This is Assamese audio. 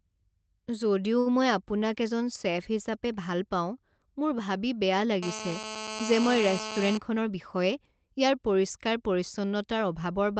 যদিও মই আপোনাক এজন চে'ফ হিচাপে ভাল পাওঁ মোৰ ভাবি বেয়া লাগিছে যে মই ৰেষ্টুৰেণ্টখনৰ বিষয়ে ইয়াৰ পৰিষ্কাৰ পৰিচ্ছন্নতাৰ অভাৱৰ